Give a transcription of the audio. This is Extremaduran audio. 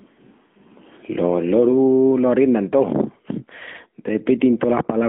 Los lorus lo arriendan tou, repitin tolas palabras